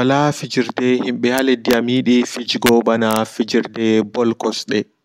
Wala fijirde himɓe yidi larugo ha leddi amin ball kosɗe.